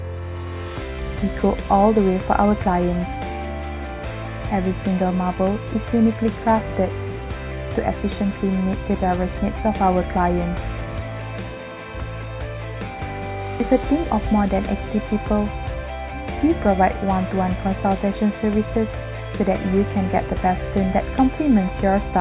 We go all the way for our clients. Every single marble is uniquely crafted to efficiently meet the diverse needs of our clients with a team of more than 80 people. We provide one-to-one -one consultation services so that you can get the best student that complements your